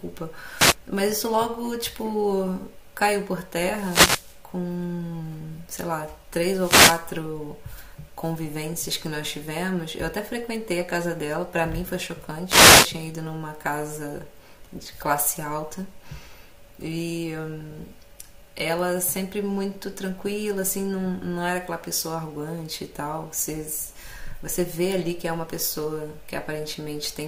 culpa. Mas isso logo, tipo, caiu por terra com, sei lá, três ou quatro convivências que nós tivemos, eu até frequentei a casa dela, para mim foi chocante, nunca tinha ido numa casa de classe alta. E hum, ela sempre muito tranquila, assim, não, não era aquela pessoa arrogante e tal. Você, você vê ali que é uma pessoa que aparentemente tem